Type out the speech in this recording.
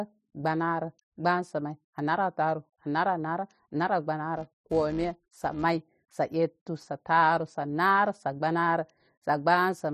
gbənarə gbəsə may a narə taru a narə naru a naru gbanarə kome kome sə-may sə-ettu sə-taru sə-naru sə gbənarə sə gbənsə